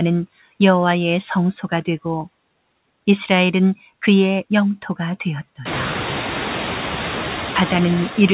유다는 여호와의 성소가 되고 이스라엘은 그의 영토가 되었도다. 바다는 이를